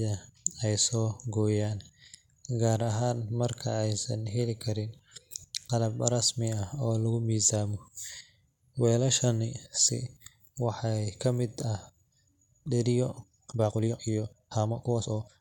ay soo gooyaan, gaar ahaan marka aysan heli karin qalab rasmi ah oo lagu miisaamo. Weelashaasi waxaa ka mid ah dheriyo, baaquliyo iyo haamo, kuwaas oo